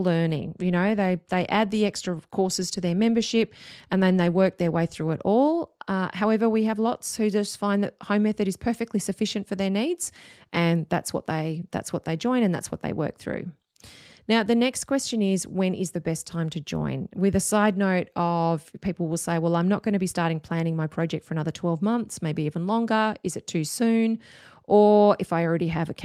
learning. You know, they they add the extra courses to their membership, and then they work their way through it all. Uh, however, we have lots who just find that Home Method is perfectly sufficient for their needs, and that's what they that's what they join and that's what they work through. Now, the next question is when is the best time to join? With a side note of people will say, well, I'm not going to be starting planning my project for another 12 months, maybe even longer. Is it too soon? Or if I already have a